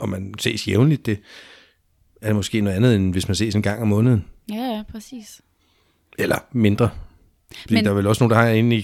og man ses jævnligt, det er det måske noget andet, end hvis man ses en gang om måneden. Ja, ja, præcis. Eller mindre. Fordi men, der er vel også nogen, der har inde i